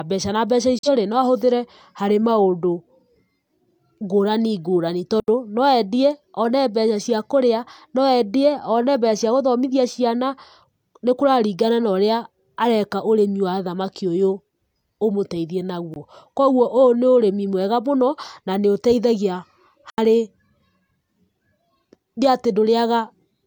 mbeca, na mbeca icio no ahũthĩre harĩ maundu ngũrani ngũrani. Tondũ no endie one mbeca cia kũrĩa, no endie one mbeca cia gũthomithia ciana, nĩ kũraringana na ũrĩa areka urĩmi wa thamaki ũyũ, ũmũteithie naguo. Kwoguo ũyũ nĩ ũrĩmi mwega mũno na nĩũteithagia harĩ atĩ ndũrĩaga